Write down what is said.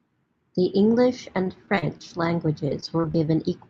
The English and French languages were given equal